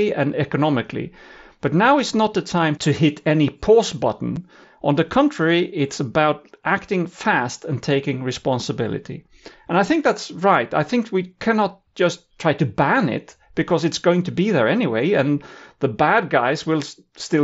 and economically. But now is not the time to hit any pause button. On the contrary, it's about acting fast and taking responsibility. And I think that's right. I think we cannot just try to ban it because it's going to be there anyway. And the bad guys will still